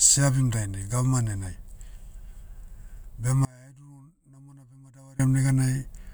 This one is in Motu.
seabim dainai gavman enai. Bema davariam neganai,